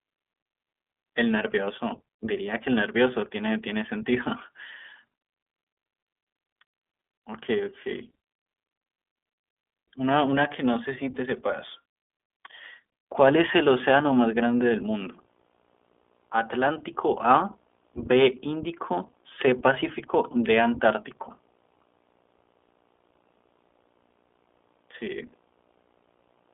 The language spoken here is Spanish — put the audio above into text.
nervioso. Diría que el nervioso tiene, tiene sentido. Ok, ok. Una, una que no sé si te sepas. ¿Cuál es el océano más grande del mundo? Atlántico A, B Índico, C Pacífico, D Antártico. Sí,